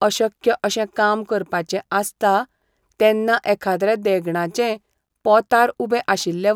अशक्य अशें काम करपाचें आसता तेन्ना एखाद्रे देगणाचे पोंतार उबे आशिल्लेवरी